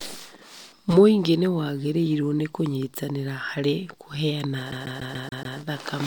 Mũingĩ nĩwagĩrĩirwo nĩ kũnyitanĩra harĩ kũheana thakame